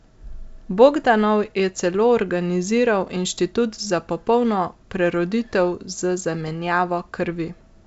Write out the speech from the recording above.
Bogdanov je celo organiziral inštitut za popolno preroditev z zamenjavo krvi.